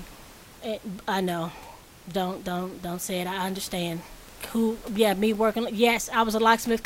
I know, don't don't don't say it. I understand who yeah me working yes i was a locksmith